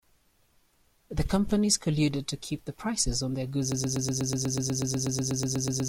The companies colluded to keep the prices on their goods